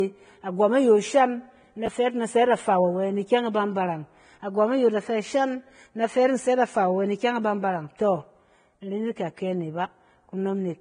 agwɔm ayo shan, na fɛ yit na sɛ yit a faw awɛ, ni ikyɛng e ban barang. Agwɔm yong da fɛ shan, na fɛ yit na sɛ yit afaw awɛ, ni ikyɛng e ban barang, tɔ! In ren yit ke akyɛ na bá. Kunom ne